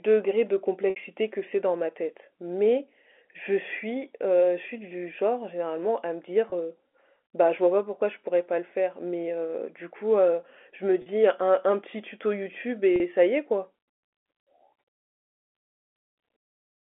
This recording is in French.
degré de complexité que c'est dans ma tête. Mais je suis, euh, je suis du genre, généralement, à me dire, euh, bah, je vois pas pourquoi je pourrais pas le faire. Mais euh, du coup, euh, je me dis un, un petit tuto YouTube et ça y est, quoi.